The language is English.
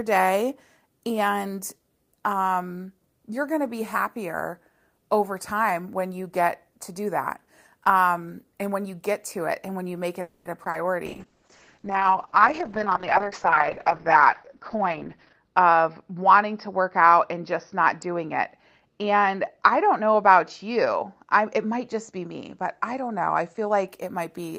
day, and um, you're going to be happier over time when you get to do that um, and when you get to it and when you make it a priority. Now, I have been on the other side of that coin of wanting to work out and just not doing it. And I don't know about you. I, it might just be me, but I don't know. I feel like it might be